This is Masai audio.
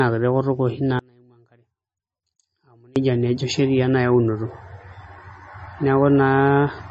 Ina kiti kutuk oshi naimu enkare amu nijia naa ejo sheria naai eunito neeku naa